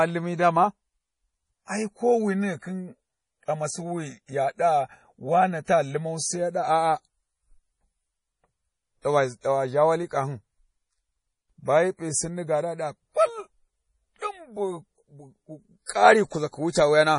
Limi dana, ia kowini khin ƙamasi wi ya ɗa va, wane ta Limau sai ya ɗa a'a ɗawa ʒha wali ƙahyun ba hyi p'i Sinni gaari a ɗi Va kull ɗin bu ghi kari kuʒa khi cini ca walai